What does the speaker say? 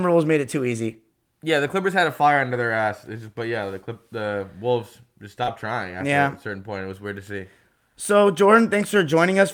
Timberwolves made it too easy. Yeah, the Clippers had a fire under their ass. Just, but yeah, the clip, the Wolves just stopped trying after yeah. a certain point. It was weird to see. So Jordan, thanks for joining us